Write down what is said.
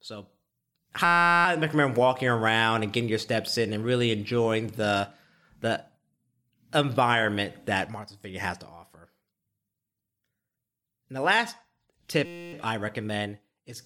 So highly recommend walking around and getting your steps in and really enjoying the the environment that Martha's Figure has to offer. And the last tip I recommend is